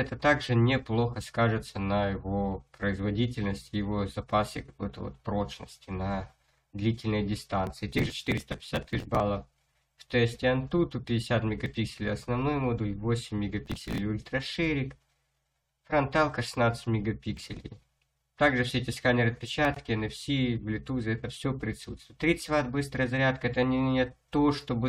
это также неплохо скажется на его производительности, его запасе какой-то вот прочности на длительной дистанции. Тех же 450 тысяч баллов в тесте Antutu, 50 мегапикселей основной модуль, 8 мегапикселей ультраширик, фронталка 16 мегапикселей. Также все эти сканеры отпечатки, NFC, Bluetooth, это все присутствует. 30 ватт быстрая зарядка, это не, не то, чтобы